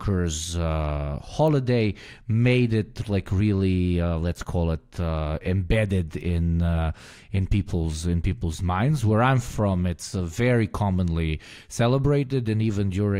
workers' uh, holiday, made it like really, uh, let's call it, uh, embedded in uh, in people's in people's minds. Where I'm from, it's very commonly celebrated, and even